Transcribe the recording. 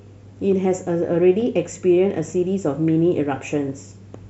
it has already experience a series of mini eruptions